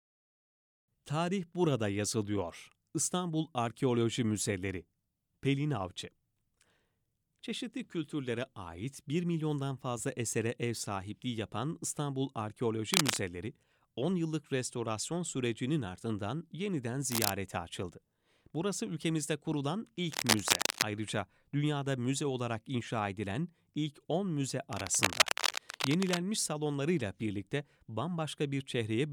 Tarih burada yazılıyor. İstanbul Arkeoloji Müzeleri Pelin Avcı Çeşitli kültürlere ait 1 milyondan fazla esere ev sahipliği yapan İstanbul Arkeoloji Müzeleri, 10 yıllık restorasyon sürecinin ardından yeniden ziyarete açıldı. Burası ülkemizde kurulan ilk müze. Ayrıca dünyada müze olarak inşa edilen ilk 10 müze arasında. Yenilenmiş salonlarıyla birlikte bambaşka bir çehreye